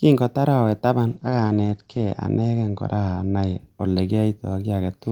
Kingotar awe taban ak.anetkei anegei kora anai olekiaoitoi ki age